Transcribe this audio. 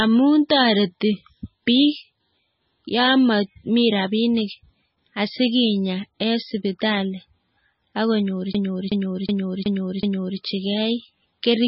amun toreti biik yon momi rabinik, asikinya en sibitali ak konyorchigei